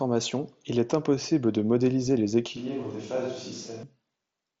information, il est impossible de modéliser les équilibres des phases du système.